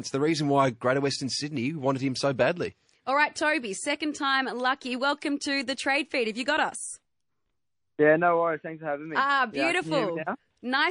it's the reason why Greater Western Sydney wanted him so badly. All right, Toby, second time lucky. Welcome to the trade feed. Have you got us? Yeah, no worries. Thanks for having me. Ah, beautiful. Yeah, nice